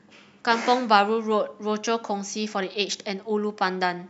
Kampong Bahru Road Rochor Kongsi for The Aged and Ulu Pandan